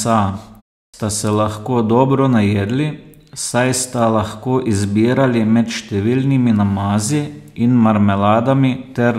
sta se lahko dobro najedli, saj sta lahko izbirali med številnimi namazi in marmeladami ter